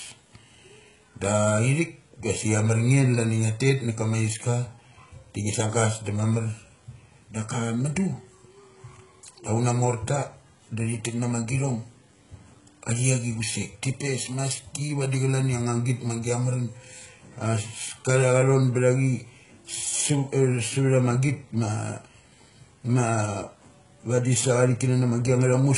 Da ithik dasik amarnge calania ngia tet na kama aiska da ngi sagas da mamar. Daka mudu dauna morta da thi tek na ma githong. Athacei chusek thi pes maski vadi chalan ia angnga git ma agia ngatha manin as ka tha kathon btha chi savat amagit ma, ma vadisa cha thik kanana na ma gia